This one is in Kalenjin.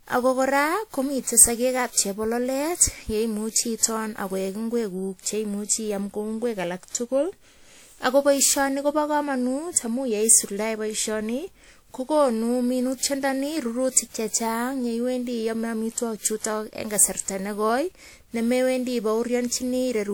Ako kora komitei sokek ab chebololet ye imuche iton akoek ingwek guk akiam kou ingwek alak tugul. Ako boishoni koba kamanut amu yeisuldae boishoni kokonu minutyadani rurutik chechang yeiwendi iame amitwakik chutok, eng kasarta ne koi ne mewendi i baoryanjini